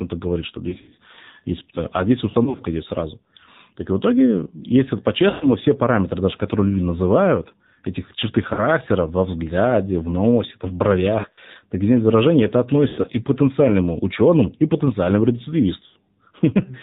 чем-то говорить, что здесь есть, есть... А здесь установка идет сразу. Так и в итоге, если по-честному, все параметры, даже которые люди называют, этих черты характера во взгляде, в носе, там, в бровях, так здесь выражение это относится и потенциальному ученому, и потенциальному рецидивисту.